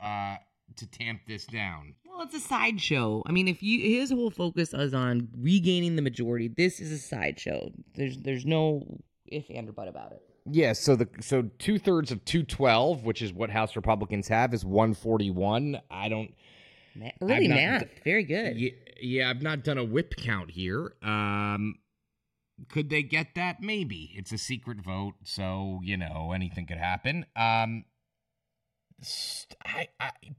Uh, to tamp this down. Well, it's a sideshow. I mean, if you his whole focus is on regaining the majority, this is a sideshow. There's there's no if and or but about it. Yeah, so the so two thirds of two twelve, which is what House Republicans have, is one forty one. I don't early not, math, d- very good. Yeah, yeah, I've not done a whip count here. Um, could they get that? Maybe it's a secret vote, so you know anything could happen. Um, I, I,